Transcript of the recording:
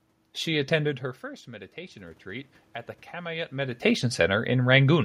She attended her first meditation retreat at the Kamayut Meditation Center in Rangoon.